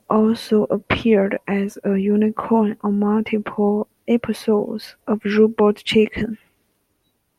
also appeared as a unicorn on multiple episodes of "Robot Chicken".